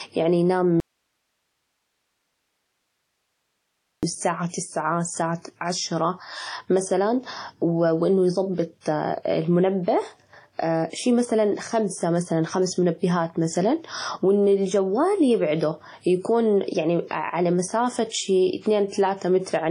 يعني ينام، الساعة تسعة الساعة عشرة مثلاً ، و إنه يظبط المنبه شي مثلاً خمسة مثلاً خمسة منبهات مثلاً وإنه الجوال يبعده، يكون يعني على مسافة شي اثنين أو ثلاثة متر